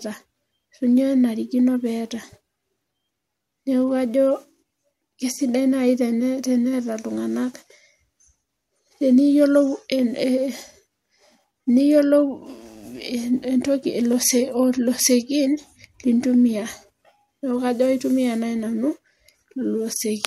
inyoo kenarikino peeta. neeku ajo kisidai naaji teneeta iltunganak liyiolou entoki, ilosekin kintumia. neeku kajo laitumia naaji nanu ilosekin